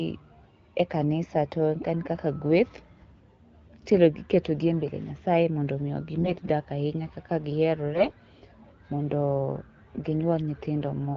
e kanisa to en kaka gweth iterogi, iketogi e mbele nyasaye mondo gimed dak ahinya kaka giherore mondo ginyuol nyithindo